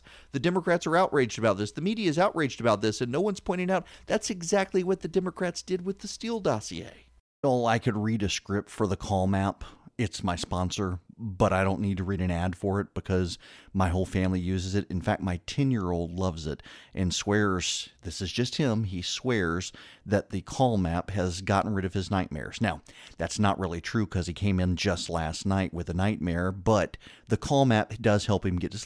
The Democrats are outraged about this. The media is outraged about this, and no one's pointing out that's exactly what the Democrats did with the Steele dossier. Well, I could read a script for the Calm app. It's my sponsor but I don't need to read an ad for it because my whole family uses it. In fact, my 10 year old loves it and swears this is just him. He swears that the Calm app has gotten rid of his nightmares. Now, that's not really true because he came in just last night with a nightmare, but the Calm app does help him get to